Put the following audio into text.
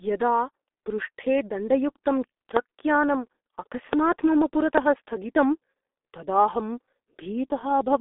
यदा पृष्ठे दण्डयुक्तं ट्रक्यानम् अकस्मात् मम पुरतः स्थगितं, तदाहं भीतः अभवम्।